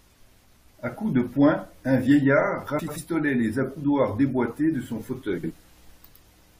A coups de poing, un vieillard rafistolait les accoudoirs déboîtés de son fauteuil.